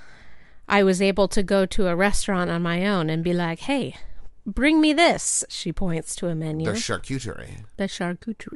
I was able to go to a restaurant on my own and be like, "Hey, bring me this." She points to a menu. The charcuterie. The charcuterie.